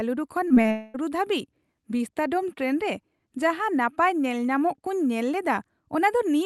ᱠᱷᱚᱱ ᱢᱮᱝᱜᱟᱞᱩᱨᱩ ᱫᱷᱟᱹᱵᱤᱡ vistadome train ᱨᱮ ᱡᱟᱦᱟᱸ ᱱᱟᱯᱟᱭ ᱧᱮᱞᱧᱟᱢᱚᱜ ᱠᱚᱧ ᱧᱮᱞ ᱞᱮᱫᱟ ᱚᱱᱟ ᱫᱚ